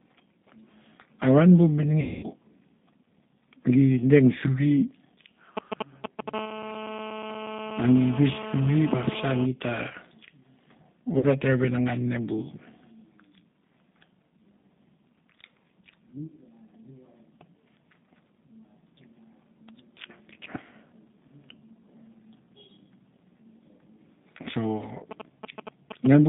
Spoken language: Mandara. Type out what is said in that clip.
are an bu benegeu gi deng suri a gi ves suri vavsa geit ta vorote venengan ne bu so ne bu